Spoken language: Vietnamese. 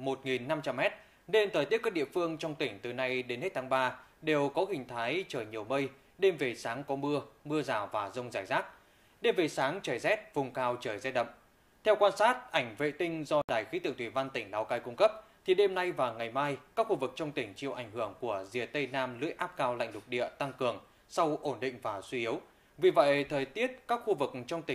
1.500m nên thời tiết các địa phương trong tỉnh từ nay đến hết tháng 3 đều có hình thái trời nhiều mây, đêm về sáng có mưa, mưa rào và rông rải rác. Đêm về sáng trời rét, vùng cao trời rét đậm. Theo quan sát, ảnh vệ tinh do Đài khí tượng thủy văn tỉnh Lào Cai cung cấp, thì đêm nay và ngày mai, các khu vực trong tỉnh chịu ảnh hưởng của rìa Tây Nam lưỡi áp cao lạnh lục địa tăng cường, sau ổn định và suy yếu. Vì vậy, thời tiết các khu vực trong